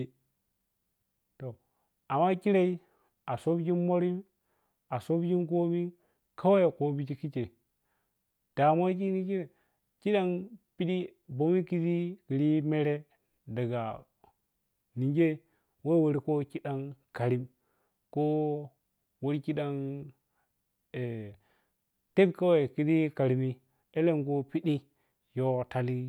to amma chirei a sobjin morin a sobtin komin kawai kobiji ki chei damuwa chimi chei che dum pidi bomi chei kuryi mere daga ninje wp woriko chidom karim ko chidam wa eh ko chidam. eh tep kawai kisi karim densa low tali